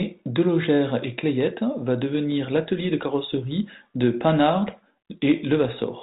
Delaugère & Clayette va devenir l'atelier de carrosserie de Panhard & Levassor.